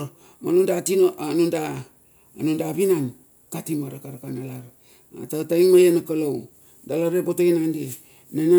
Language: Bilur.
nunda vinan, kati mara karakanalar. Atataing ma ie na kalou dala re potei nandi nana